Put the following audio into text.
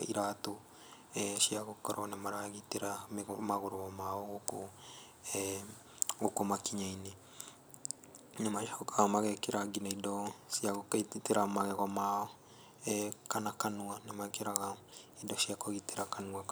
iratũ cia gũkorwo nĩ maragitĩra magũrũ mao kũu gũkũ makinya-inĩ. Nĩ macokaga magekĩra nginya indo cia gũkĩgitĩra magego mao, kana kanua, nĩ mekĩraga indo cia kũgitĩra kanua